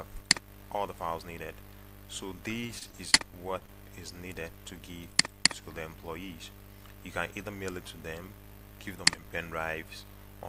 all the files needed so this is what is needed to give to the employees you can either mail it to them give them in pen drives